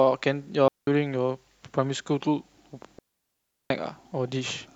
can your during your primary school food snack ah or dish